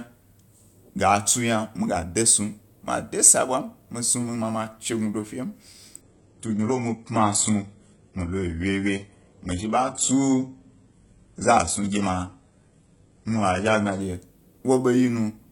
aga tsu yna mi gazhimi de sa bwa mi snu mi mama. Chignado fem, tungni lo mi pmi snu mi lo ye wye wye mi zhi ḃa tsu za snu gemi, muhni wa ḃo lo yi nu